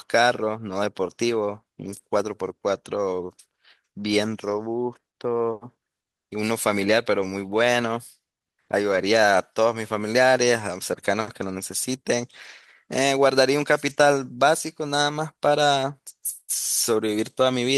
carros, no deportivos, un cuatro por cuatro bien robusto y uno familiar, pero muy bueno. Ayudaría a todos mis familiares, a cercanos que lo necesiten. Eh, guardaría un capital básico nada más para sobrevivir toda mi vida